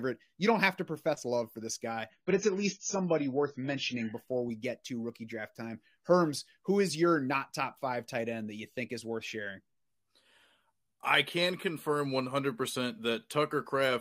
You don't have to profess love for this guy, but it's at least somebody worth mentioning before we get to rookie draft time. Herms, who is your not top five tight end that you think is worth sharing? I can confirm 100% that Tucker Kraft